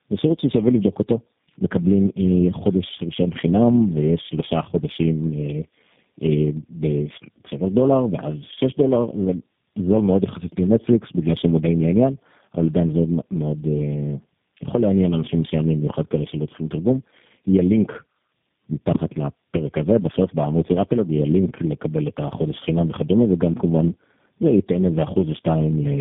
זה שירות ששווה לבדוק אותו מקבלים אה, חודש ראשון חינם ויש שלושה חודשים אה, אה, בשלוש דולר ואז שש דולר זה זול מאוד יחסית לנטפליקס בגלל שהם מודעים לעניין אבל עדיין זה עוד מאוד יכול לעניין אנשים מסוימים במיוחד כאלה שלא צריכים תרגום יהיה לינק מתחת לפרק הזה בסוף בעמוד של אפלוג יהיה לינק לקבל את החודש חינם וכדומה וגם כמובן זה ייתן איזה אחוז או שתיים